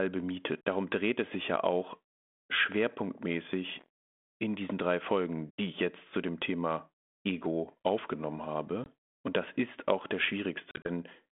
halbe Miete. Darum dreht es sich ja auch schwerpunktmäßig in diesen drei Folgen, die ich jetzt zu dem Thema Ego aufgenommen habe. Und das ist auch der schwierigste, denn